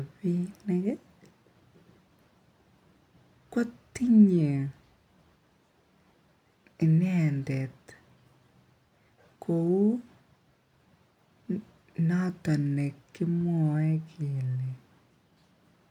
rabinik ih, kotinye inendet kouu noton nekimwae kele